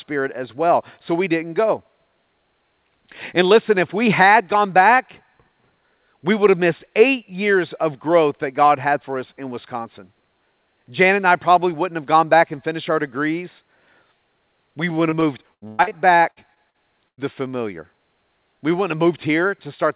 spirit as well. So we didn't go. And listen, if we had gone back, we would have missed eight years of growth that God had for us in Wisconsin. Janet and I probably wouldn't have gone back and finished our degrees. We would have moved right back to the familiar. We wouldn't have moved here to start